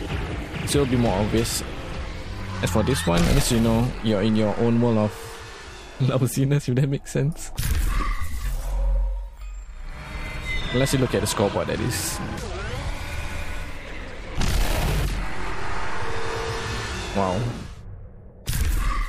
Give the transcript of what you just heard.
so it'll be more obvious. As for this one, at least you know you're in your own world of lousiness, if that makes sense. Unless you look at the scoreboard, that is. Wow.